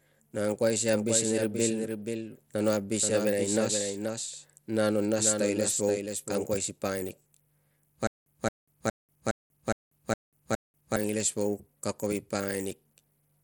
no angkuai si abis ani ri bil na no abis ia venai nas na no nas ta ilesvauk ka angkuai si pakangai nig. voiang ilesvauk ka kovek i pakangai nig